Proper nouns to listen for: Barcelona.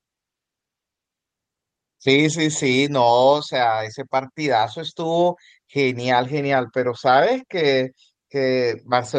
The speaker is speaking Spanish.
Sí, sí, sí, no, o sea, ese partidazo estuvo genial, genial, pero sabes que, que Barcelona